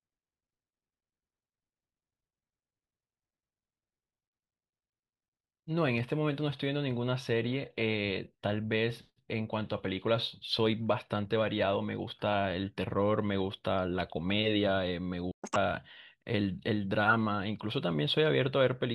No, en este momento no estoy viendo ninguna serie. eh, tal vez en cuanto a películas soy bastante variado. Me gusta el terror, me gusta la comedia, eh, me gusta el, el drama. Incluso también soy abierto a ver